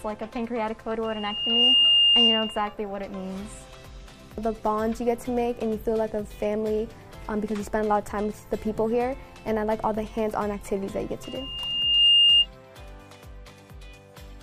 like a pancreaticoduodenectomy and you know exactly what it means. The bonds you get to make and you feel like a family um, because you spend a lot of time with the people here and I like all the hands-on activities that you get to do.